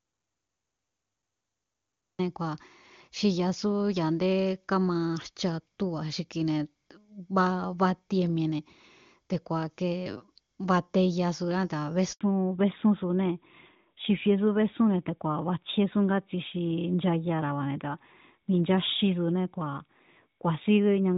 kua̱ xi ya̱sú ya̱ a̱ndé kámajcha túba̱ xi kine̱, ba batie mi̱e̱ne̱ te̱ku̱a̱ i̱ke bateyasurá te̱ku̱a̱ bésún, besúsunée̱ xi fiesú bésúnne̱ te̱ku̱a̱ batsjíésú ngátsi xi nchayara̱ba̱ne̱ te̱ku̱a̱ mincháxísuné kua̱ ku̱a̱sín